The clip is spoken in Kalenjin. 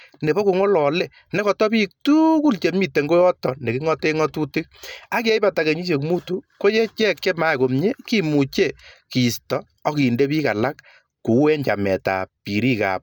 nekata bik tukul chebo emet kotelelji icheket ako ye mayai boishet komyee kekwei alak